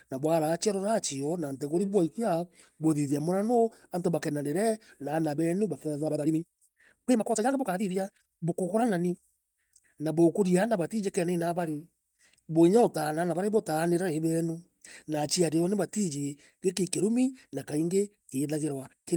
na bwaracia ruracio na nteguri bwaikia, buthithie murano aantu bakenanire na aana benu bakeethirwa batharimi. Kwi makosa jaangi bukathithia, bukugurana ni, na buukuria aana batiijikene inaa bari buutana aana baria ibutaanire na ibenu na achiari uuni batiiji, giki i kirumi, na kaingi kiithagirwa kiri